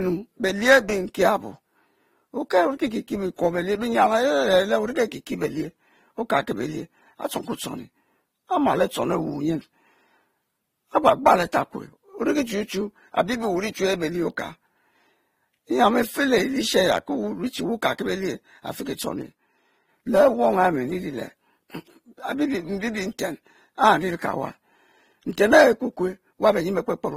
nye-ni be'lie abe n'ki abo u'kel o' ri' ki' ki kie wokuo be' lie, bie nyiam la' he' le- la' he' le ori' ke' ki' ki be' lie oka' kie be'lie a' tchon kwe tchon ni amal a' tchon'ni wa' nyen a'gbal gbal a' tap'kwe, ori'ki chu-chu a'bi bi we' ori'chuehe belie o'ka bi'n nyian a'fe le he e'sgi aya ki w'e oruw tche oka-kie belie a'fe ki tcho' nue, le' awon e mi' nnriri le m'bibi nten e' n' rilki awa, nten e' he aku'kwe, wa' be nyen be' kpe-kper